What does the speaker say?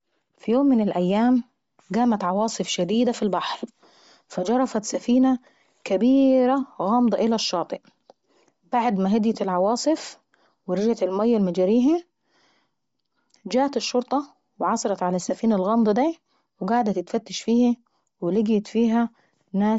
في يوم من الأيام قامت عواصف شديدة في البحر فجرفت سفينة كابيرررة إلى الشاطيئ. وبعد ما هديت العواصف ورجعت المية لمجاريهيي، جات الشرطة وعثرت على الشفينة الغامضة دي وقعدت اتشتفش فيهي، ولقيت فيها ناس